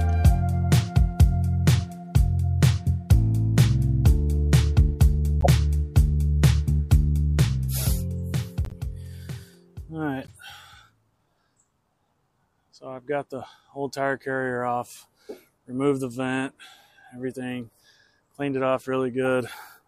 All right. So I've got the old tire carrier off, removed the vent, everything, cleaned it off really good.